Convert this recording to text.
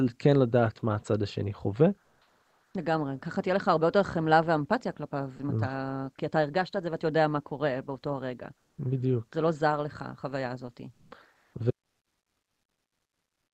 כן לדעת מה הצד השני חווה. לגמרי, ככה תהיה לך הרבה יותר חמלה ואמפתיה כלפיו, אם אתה, נכון. כי אתה הרגשת את זה ואתה יודע מה קורה באותו הרגע. בדיוק. זה לא זר לך, החוויה הזאת.